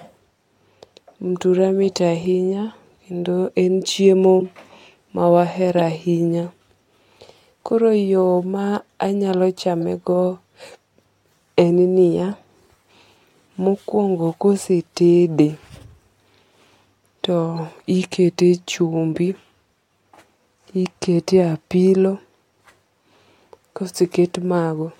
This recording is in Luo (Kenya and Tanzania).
,mtura mit ahinya kendo en chiemo ma wa hero ahinya. Koro yo ma aanyalo chame go en ni ya, mokuobngo kose tede ti ikete e chumbi, ikete e pilo, ka oseket ma go